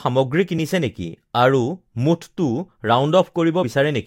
সামগ্ৰী কিনিছে নেকি আৰু মুঠটো ৰাউণ্ড অফ কৰিব বিচাৰে